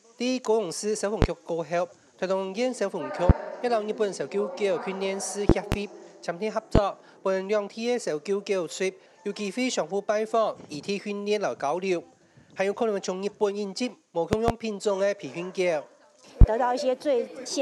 伫高雄市消防局过后，推动验消防局，一让日本小狗狗训练师协会参天合作，本两天的小狗狗出，有机会相互拜访，以起训练来交流。还有可能从日本引进某用品种的培训教，得到一些最先